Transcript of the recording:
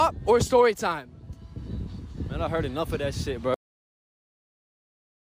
Prop or story time? Man, I heard enough of that shit, bro.